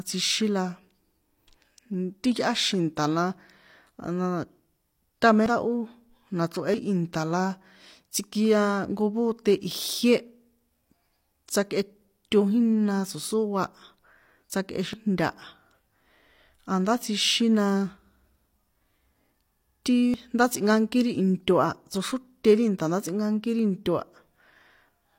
tsjixin la ti yꞌáxin nṭa̱ la táme ó nachree ti ìnṭa̱ la tsikia nko bote ijié tsjakꞌeto jína tso̱sóa, tsjakꞌe xíjnta, a̱ndá tsjixin na, ti ndá tsꞌinkankí ri into a, tsoxróte ri nṭa̱ ndá tsꞌinkankí ri nto a,